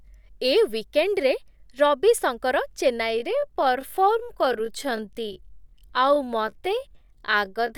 ଏ ୱିକେଣ୍ଡ୍‌ରେ ରବି ଶଙ୍କର ଚେନ୍ନାଇରେ ପରଫର୍ମ କରୁଛନ୍ତି, ଆଉ ମତେ ଆଗ